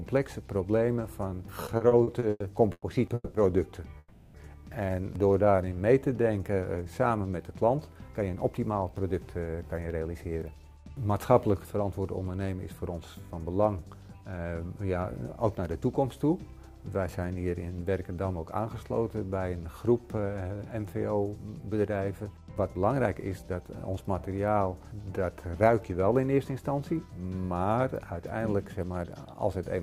complexe problemen van grote composietproducten. En door daarin mee te denken eh, samen met de klant kan je een optimaal product eh, kan je realiseren. Maatschappelijk verantwoord ondernemen is voor ons van belang, eh, ja, ook naar de toekomst toe. Wij zijn hier in Werkendam ook aangesloten bij een groep MVO-bedrijven. Wat belangrijk is, dat eh, ons materiaal, dat ruik je wel in eerste instantie, maar uiteindelijk, zeg maar, als het